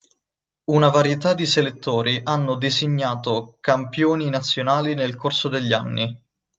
Una varietà di selettori hanno designato campioni nazionali nel corso degli anni.